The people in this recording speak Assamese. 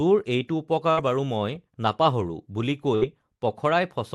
তোৰ এইটো উপকাৰ বাৰু মই নাপাহৰো বুলি কৈ পখৰাই